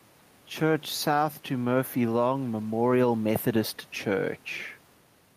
Church South to Murphy-Long Memorial Methodist Church.